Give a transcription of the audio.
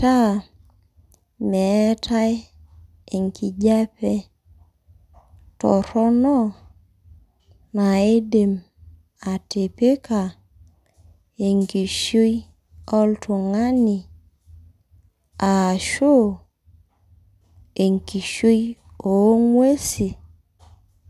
metaa meetae enkijape toronok naidim atipaka enkishui oltungani ashuu enoonguesi